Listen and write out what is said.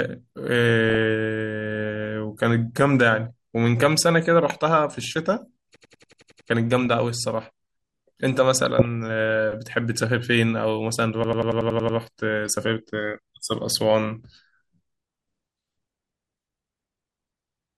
آه، آه، وكانت جامدة يعني ومن كام سنة كده رحتها في الشتاء كانت جامدة أوي الصراحة أنت مثلا آه، بتحب تسافر فين أو مثلا رحت آه، سافرت آه، الأقصر أسوان